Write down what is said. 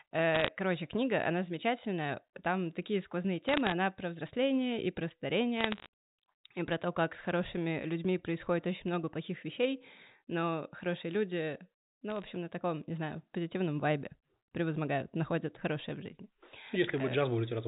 Э, короче, книга, она замечательная, там такие сквозные темы, она про взросление и про старение, и про то, как с хорошими людьми происходит очень много плохих вещей, но хорошие люди, ну, в общем, на таком, не знаю, позитивном вайбе превозмогают, находят хорошее в жизни. Если бы э, джаз был литературой,